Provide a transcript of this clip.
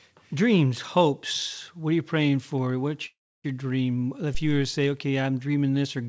dreams, hopes. What are you praying for? What's your dream? If you were to say, "Okay, I'm dreaming this," or